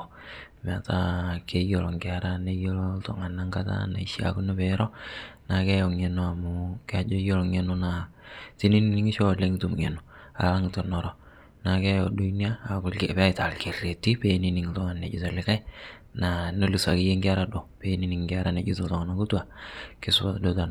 metaa keyolo nkera neyeloo ltung'ana nkata naishiakino peiroo naa keyeu ng'eno amu kajo iyolo ng'eno naa tining'isho oleng' itum ng'eno alang' tiniro naaku keyau duo inia aaku aitaa lkereti peinining' ltung'ani nejeito likai naa noluz akeye nkera duo peinining' nkera nejoito ltung'ana kutua keisupat duo